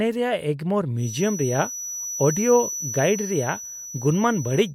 ᱨᱮᱭᱟᱜ ᱮᱜᱢᱳᱨ ᱢᱤᱭᱩᱡᱤᱭᱟᱢ ᱨᱮᱭᱟᱜ audio guide ᱨᱮᱭᱟᱜ ᱜᱩᱱᱢᱟᱱ ᱵᱟᱹᱲᱤᱡ